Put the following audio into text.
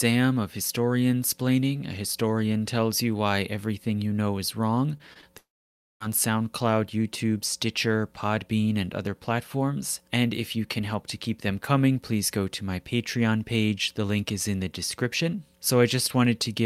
Sam of Historian Splaining. A historian tells you why everything you know is wrong. on SoundCloud, YouTube, Stitcher, Podbean, and other platforms. And if you can help to keep them coming, please go to my Patreon page. The link is in the description. So I just wanted to